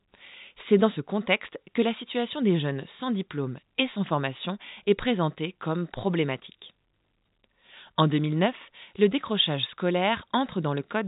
C'est dans ce contexte que la situation des jeunes sans diplôme et sans formation est présentée comme problématique. En 2009, le décrochage scolaire entre dans le Code